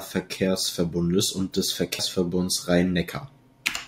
Rhein-Nahe-Verkehrsverbundes und des Verkehrsverbunds Rhein-Neckar.